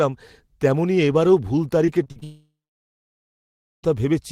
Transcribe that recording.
তেমনই এবারেও ভুল তারিখে টিকিট কথা ভেবে